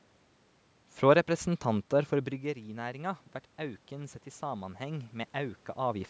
Frå representantar for bryggerinæringa vert auken sett i samanheng med auka avgifter